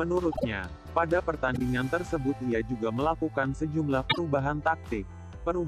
Menurutnya, pada pertandingan tersebut ia juga melakukan sejumlah perubahan taktik.